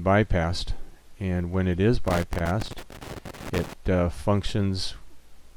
bypassed and when it is bypassed it uh, functions